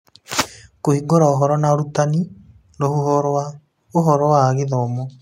Kũhingũra Ũhoro na Ũrutani, rũhuho rwa ũhoro wa gĩthomo